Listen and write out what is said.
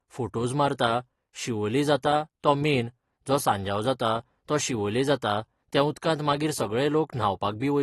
photos मारता शिवोले जाता तो मेन जो सांजाव जाता तो शिवोले जाता त्या उदकांत मागीर सगळे लोक न्हावपाक बी